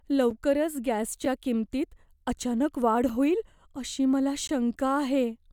लवकरच गॅसच्या किंमतीत अचानक वाढ होईल अशी मला शंका आहे.